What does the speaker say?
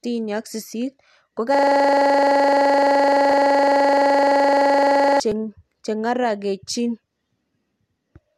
68,kokaesha chengarakechin